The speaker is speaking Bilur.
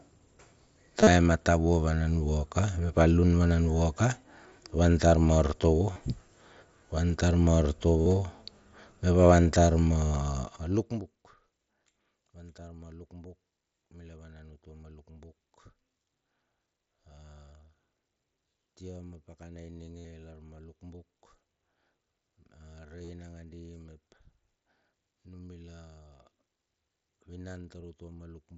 A taem a tavua vanan vua ka, mep a lun vanan vua ka a van tar ma artovo van tar artovo mep a van tar ma luk buk. Avan tar ma luk buk, mila vanan utua ma luk buk a tia ma pakana ininge ilar ma luk buk, a rei nangandi mep numila vinan tar utua ma luk